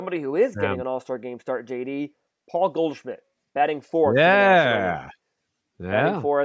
Somebody who is getting yeah. an All Star game start, JD, Paul Goldschmidt batting fourth. Yeah. Yeah. Batting fourth,